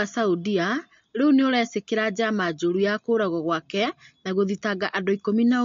Saudia rĩu nĩũrecukĩra njama njũru ya kũragwo gwake na gũthitanga andũ ikumi na